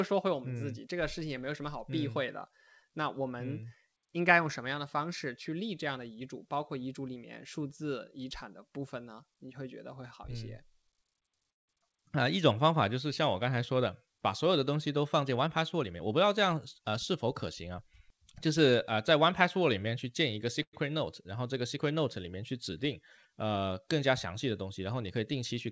说回我们自己，这个事情也没有什么好避讳的，那我们。应该用什么样的方式去立这样的遗嘱，包括遗嘱里面数字遗产的部分呢？你会觉得会好一些？啊，一种方法就是像我刚才说的，把所有的东西都放进 o n e p a s s w o r d 里面，我不知道这样呃是否可行啊。就是呃，在 OnePassword 里面去建一个 Secret Note，然后这个 Secret Note 里面去指定呃更加详细的东西，然后你可以定期去